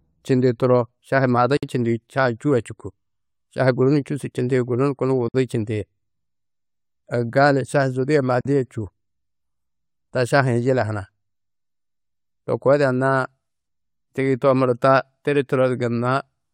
čindi turo! Šahi madu čindi, šahi čû a čûku. Šahi guru ni čûsu čindi gunu ni kunu wudu čindi. Gali šahi zidu yê madu yê čûo, to šahi-ĩ yila huna. To koo di anna-ã tigiitoo muro taa tiri turo du gunna